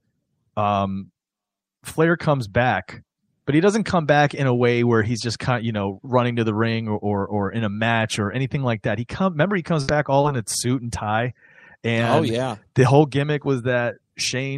Um, Flair comes back, but he doesn't come back in a way where he's just kind, of, you know, running to the ring or, or, or in a match or anything like that. He come remember he comes back all in a suit and tie, and oh yeah, the whole gimmick was that Shane